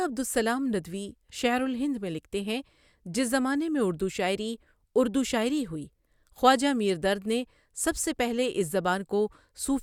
عبدالسّلام ندوی شعرالہند میں لکھتے ہیں جس زمانے میں اُردو شاعری، اُردو شاعری ہوئی، خواجہ میر دردؔ نے سب سے پہلے اس زبان کو